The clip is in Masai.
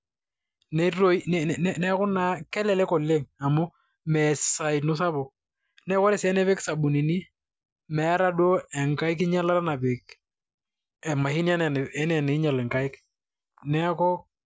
neeku naa kelelek oleng, amu meya esaa ino sapuk. Neku ore sii pipik isabunini, meeta duo enkai kinyalata napik emashini ena enainyal inkaik, neeku,